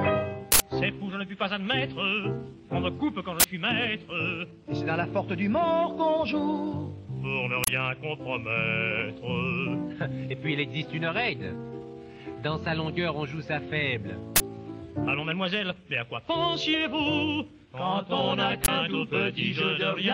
C'est fou, je ne puis pas admettre. On me coupe quand je suis maître. c'est dans la porte du mort bonjour pour ne rien compromettre. Et puis il existe une règle. Dans sa longueur, on joue sa faible. Allons, mademoiselle, mais à quoi pensiez-vous quand on n'a qu'un tout petit jeu de